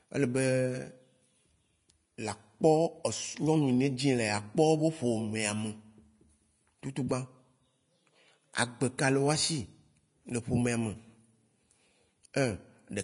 ele be la kpɔ esulɔ nune dzi lea akpɔ wa ƒomea me tutugbã. Agbe ka le washí le ƒome me un